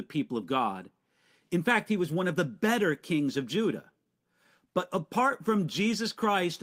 people of God. In fact, he was one of the better kings of Judah. But apart from Jesus Christ,